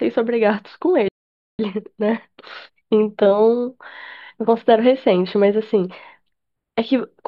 sei sobre gatos com ele, né? Então, eu considero recente, mas assim, É que